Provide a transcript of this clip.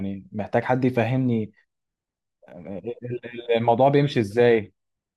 ويعني محتاج حد يفهمني آه، ال- ال- الموضوع بيمشي إزاي